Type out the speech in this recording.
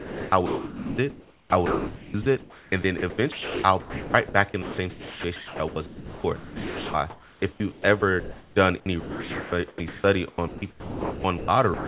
it, then I would lose it. I would abuse it. And then eventually I'll be right back in the same situation that I was not before. This is why, if you've ever done any research or any study on people who have won lotteries,